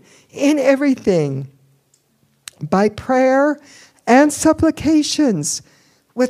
In everything. By prayer and supplications with